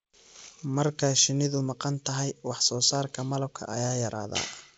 Marka shinnidu maqan tahay, wax soo saarka malabka ayaa yaraada.